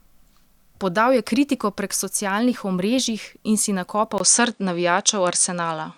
Podal je kritiko prek socialnih omrežjih in si nakopal srd navijačev Arsenala.